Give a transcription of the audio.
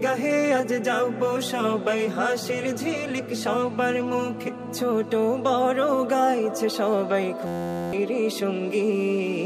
ঈদগাহে আজ যাব সবাই হাসির ঝিলিক সবার মুখে ছোট বড় গাইছে সবাই খুশির সঙ্গী